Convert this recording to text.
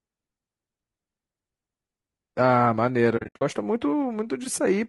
Ah, maneiro. A gente gosta muito, muito de sair